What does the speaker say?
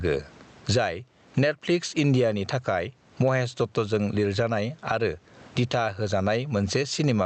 जाय नेटफ्लिक्स इन्दियानि थाखाय महेश दत्तजों लिरजानाय आरो दिथा होजानाय मोनसे